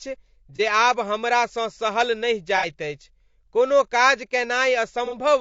जे आब हमरासँ सहल नहि जाइत अछि। कोनो काज कयनाय असम्भव